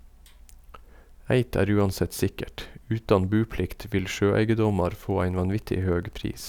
Eitt er uansett sikkert, utan buplikt vil sjøeigedomar få ein vanvittig høg pris.